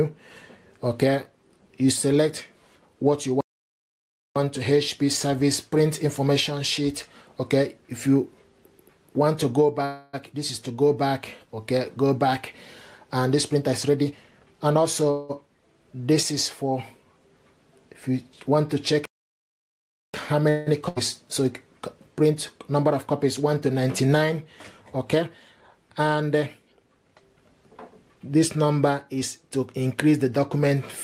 Okay, you select what you want to HP service print information sheet. Okay, if you want to go back, this is to go back. Okay, go back, and this printer is ready. And also, this is for if you want to check how many copies. So print number of copies 1 to 99. Okay, and uh, this number is to increase the document